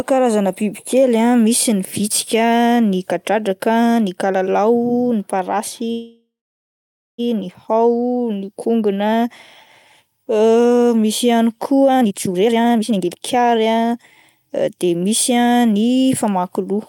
Karazana bibikely misy ny vitsika, ny kadradraka, ny kalalo, ny parasy, ny hao, ny kongona, misy ihany koa ny jorery ah, misy ny angely kary ah, de misy ah ny famakiloha.